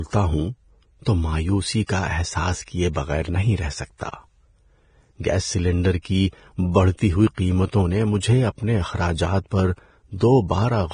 کھولتا ہوں، تو مایوسی کا احساس کیے بغیر نہیں رہ سکتا۔ گیس سلنڈر کی بڑھتی ہوئی قیمتوں نے مجھے اپنے اخراجات پر دوبارہ